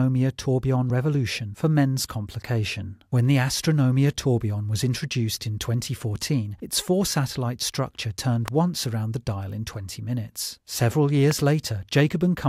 Tourbillon revolution for men's complication. When the Astronomia Tourbillon was introduced in 2014, its four satellite structure turned once around the dial in 20 minutes. Several years later, Jacob and